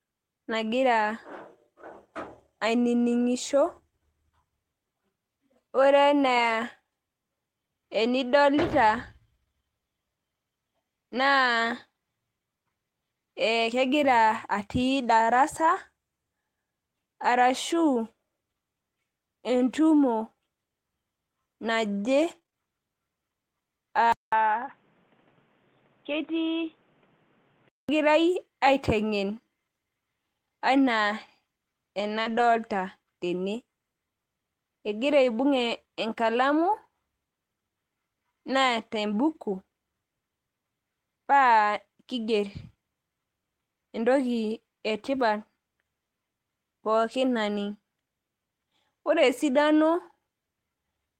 nagira ainingisho. Ore enaa enidolita naa kegira atii darasa arashu entumo naje. Kegirae aitengen enaa enadolta tene , egira aibung enkalamu , neeta embuku paa kiger entoki pooki toki etipat naning . Ore esidano